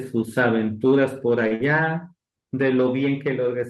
sus aventuras por allá, de lo bien que los,